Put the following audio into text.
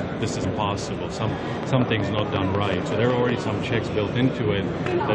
this is impossible. Some something's not done right. So there are already some checks built into it that